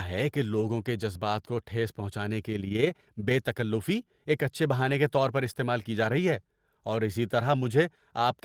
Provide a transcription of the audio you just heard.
ہے کہ لوگوں کے جذبات کو ٹھیس پہنچانے کے لیے بے تکلفی ایک اچھے بہانے کے طور پر استعمال کی جا رہی ہے اور اسی طرح مجھے آپ